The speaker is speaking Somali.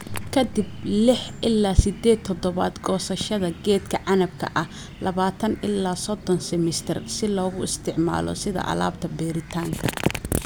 Ka dib lix ila sided toddobaad, goosashada geedka canabka ah labatan ila sodon sentimitir si loogu isticmaalo sida alaabta beeritaanka."